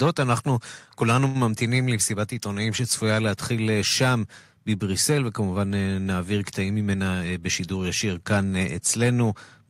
אנחנו כולנו ממתינים למסיבת עיתונאים שצפויה להתחיל אה, שם בבריסל, וכמובן נעביר קטעים ממנה בשידור ישיר כאן אצלנו,